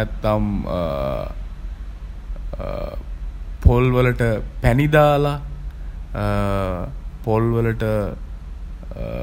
නැත්නම් පොල් වලට පැණි දාලා පොල් වලට